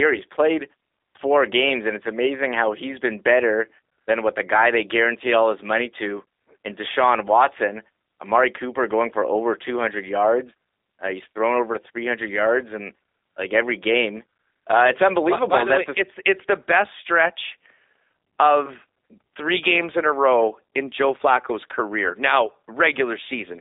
year. He's played four games, and it's amazing how he's been better than what the guy they guaranteed all his money to in Deshaun Watson. Amari Cooper going for over 200 yards. Uh, he's thrown over 300 yards in like every game. Uh, it's unbelievable. By, by that way, this... it's it's the best stretch of three games in a row in Joe Flacco's career. Now regular season,